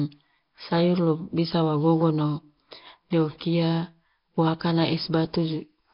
sayur lo bisa wa gogono de o kia wa akana es batu